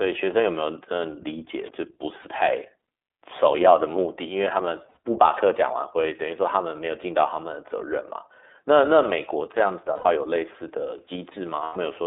以学生有没有真的理解，就不是太首要的目的，因为他们不把课讲完会等于说他们没有尽到他们的责任嘛。那那美国这样子的话，有类似的机制吗？们有说